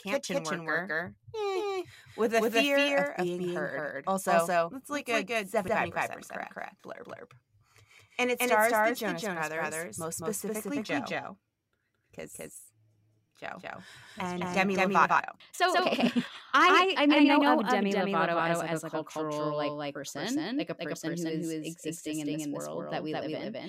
camp kitchen worker eh, with a fear of being heard. Also, that's like a 75% correct blurb. And it stars the Jonas Brothers, most specifically Joe, because Joe, That's and Joe. Demi Lovato. So okay. I I mean I know of Demi Lovato as like a cultural like person, like a person who is existing in this world that we live in.